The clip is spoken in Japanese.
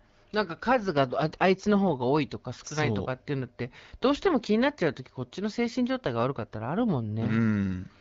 なんか数があいつの方が多いとか少ないとかっていうのってどうしても気になっちゃう時こっちの精神状態が悪かったらあるもんね、うん、